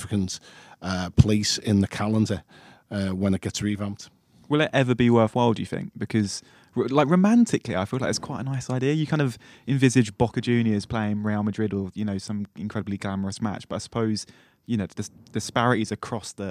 uh, place in the calendar uh, when it gets revamped. Will it ever be worthwhile? Do you think? Because like romantically, I feel like it's quite a nice idea. You kind of envisage Boca Juniors playing Real Madrid or you know some incredibly glamorous match, but I suppose you know the disparities across the